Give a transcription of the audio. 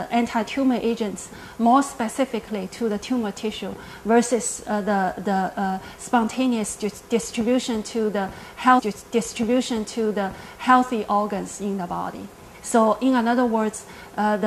anti-tumor agents more specifically to the tumor tissue versus uh, the, the uh, spontaneous distribution to the healthy organs in the body. So in other words, uh,